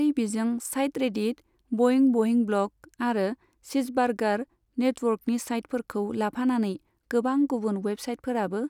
बिजों site Reddit, बइं बइं ब्लग आरो चिजबार्गार नेटवर्कनि साइटफोरखौ लाफानानै गोबां गुबुन वेबसाइटफोराबो